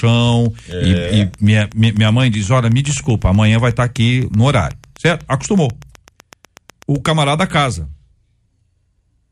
chão. É. E, e, minha, minha mãe diz: Olha, me desculpa, amanhã vai estar tá aqui no horário. Certo? Acostumou. O camarada casa.